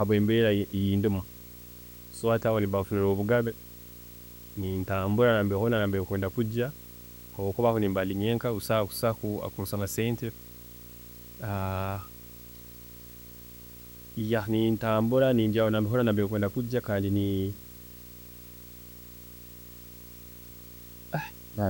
habwembeera eyindimu, so hati aho nimba nfunire obugabe nintambura hoona nambele ndikwenda kujya habwokuba aho nimba ndi nyenka, busaho arinkunsaba sente, ya, nintambula ninjya hoona nambele ndikwenda kujya kandi ni mwana